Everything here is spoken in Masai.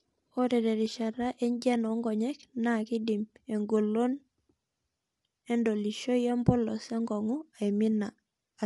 Ore terishata enjian oonkonyek naa keidim engolon endolishoto empolos enkong'u aimina